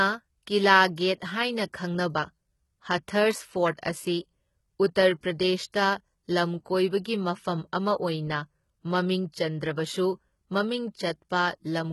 Qila gate ꯍꯥꯏꯅ ꯈꯪꯅꯕ Hathras fort ꯑꯁꯤ ꯎꯠꯇꯔ ꯄ꯭ꯔꯗꯦꯁꯇ ꯂꯝꯀꯣꯏꯕꯒꯤ ꯃꯐꯝ ꯑꯃ ꯑꯣꯏꯅ ꯃꯃꯤꯡ ꯆꯟꯗ꯭ꯔꯕꯁꯨ ꯃꯃꯤꯡ ꯆꯠꯄ